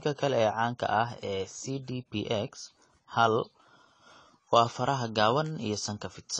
kale ee caanka ah ee CDPX hal waa faraha gaaban iyo sanka fidsan.